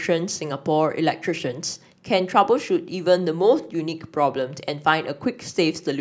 Singapore electricians can troubleshoot even the most unique problems and find a quick safe